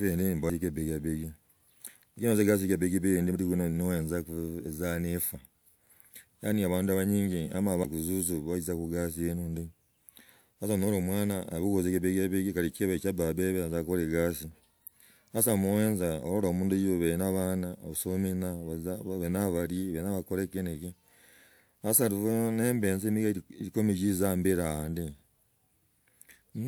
yeni hiyo mboye ye kibiyayi. Nanyola egasi ye kibiyagi bulitiki noenzakuu tza nefia yoni abandu abanyinyi nomba abana bakuzuzu ne baitsa khugasa ino ndi sasa noli amwana obugula tza eshibigabig kali tehiba tehia baba wewe nenza kugula egosi. Sasa hamuenza oli omundu obe no omwana abasami na obenya balie benya bakhole ki na ki sasa nembetwa miko nki shimbilaa ondio